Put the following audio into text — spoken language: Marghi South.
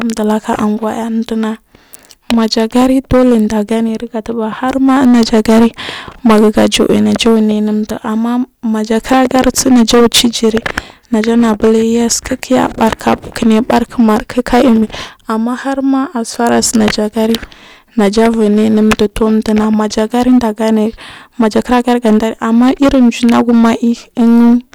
ɗulaka a awawa iya ɗumama jagari ɗure ɗa ganeri katabar harm a naja gari magu ga jurm naja naunuu m duu, amma maja kiragarisu najibur cikjiri najana burya tsikukuuya kiya bar kimar kiku aimai amma harma asfarance naja gari jabur niy nun ɗuu tuu dunmajagari ɗa ganeri maja kira gari amma iri kinagum aiy